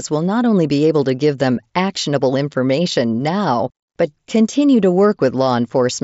will not only be able to give them actionable information now, but continue to work with law enforcement